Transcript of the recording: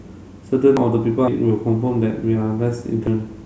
certainly of the people meet will confirm that we are less intelligent